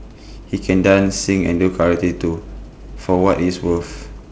he can dance sing and do karate too for what it's worth